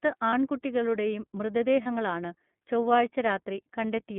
ആൺകുട്ടികളുടെയും മൃതദേഹങ്ങളാണ് ചൊവ്വാഴ്ച രാത്രി കണ്ടെത്തിയത്